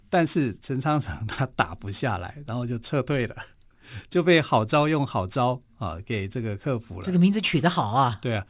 但是陈仓城他打不下来，然后就撤退了。就被郝昭用郝昭啊给这个克服了。这个名字取得好啊。对啊，